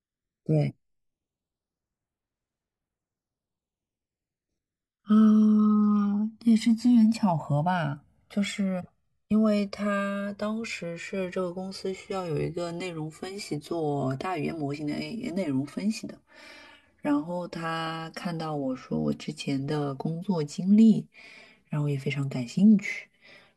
对，啊，也是机缘巧合吧，就是因为他当时是这个公司需要有一个内容分析做大语言模型的 A- 内容分析的，然后他看到我说我之前的工作经历，然后也非常感兴趣，